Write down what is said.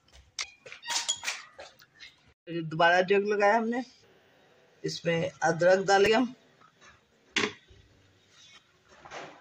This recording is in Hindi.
दोबारा जग लगाया हमने इसमें अदरक डालेंगे हम